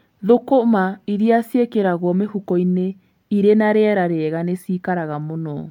Thũkũma irĩa ciĩkĩragwo mĩhuko-inĩ ĩrĩ na rĩera rĩega nĩ cikaraga mũno.